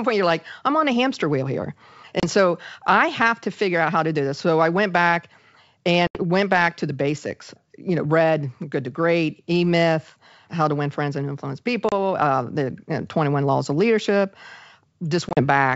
point you're like, I'm on a hamster wheel here. And so I have to figure out how to do this. So I went back and went back to the basics you know, read Good to Great, E Myth, How to Win Friends and Influence People, uh, the you know, 21 Laws of Leadership, just went back